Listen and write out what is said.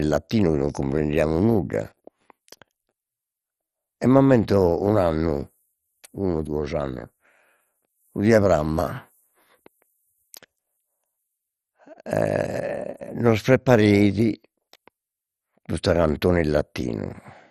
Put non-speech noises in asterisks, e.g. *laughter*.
in latinu non cumprendiamus nudda, e m'ammento un'annu, unu o duos annos su die 'e Pramma *hesitation* nos prepareit custa cantone in latinu,